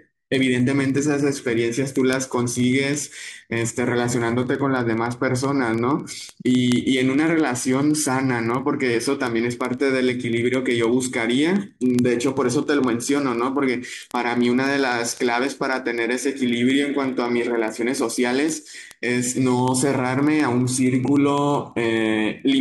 evidentemente esas experiencias tú las consigues este, relacionándote con las demás personas, ¿no? Y, y en una relación sana, ¿no? Porque eso también es parte del equilibrio que yo buscaría. De hecho, por eso te lo menciono, ¿no? Porque para mí una de las claves para tener ese equilibrio en cuanto a mis relaciones sociales es no cerrarme a un círculo eh,